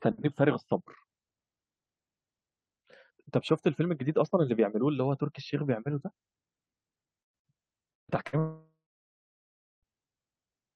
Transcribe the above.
بفارغ الصبر انت شفت الفيلم الجديد اصلا اللي بيعملوه اللي هو تركي الشيخ بيعمله ده بتاع كريم